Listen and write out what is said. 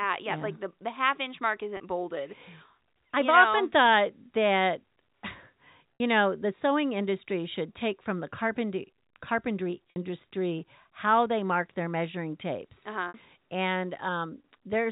Yeah, yeah, yeah, Like the the half inch mark isn't bolded, I've know? often thought that you know the sewing industry should take from the carpentry carpentry industry how they mark their measuring tapes. Uh-huh. And um, there's